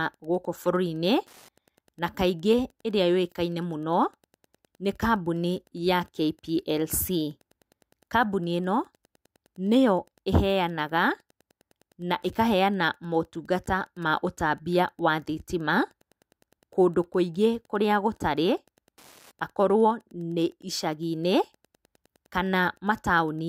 gũkũ bũrũri-inĩ na kaingĩ ĩrĩa yũĩkaine mũno, nĩ kambuni ya KPLC. Kambuni ĩno, nĩyo ĩheanaga na ĩkaheana motungata ma ũtambia wa thitima kũndũ kũingĩ kũria gũtarĩ, akorwo nĩ icagi-inĩ kana mataũni-inĩ,